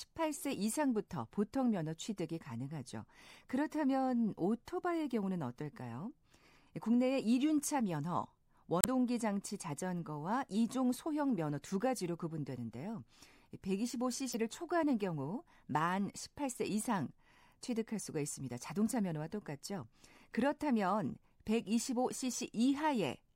18세 이상부터 보통 면허 취득이 가능하죠. 그렇다면 오토바이의 경우는 어떨까요? 국내의 이륜차 면허, 원동기 장치 자전거와 이종 소형 면허 두 가지로 구분되는데요. 125cc를 초과하는 경우 만 18세 이상 취득할 수가 있습니다. 자동차 면허와 똑같죠. 그렇다면 125cc 이하의